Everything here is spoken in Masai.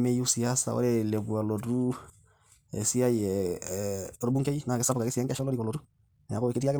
lemeyu siasa, ore lekwa alotu olorika esiai lolbungei, naa sapuk ake sii enkesha olorika olotu, neaku ketii ake